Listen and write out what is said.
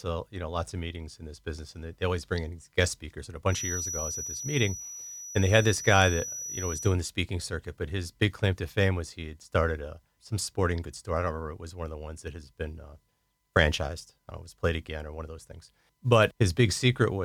to you know lots of meetings in this business, and they, always bring in guest speakers. And a bunch of years ago, I was at this meeting, and they had this guy that you know was doing the speaking circuit, but his big claim to fame was he had started a uh, some sporting goods store. I don't remember. It was one of the ones that has been uh, franchised. I uh, know, was played again or one of those things. But his big secret was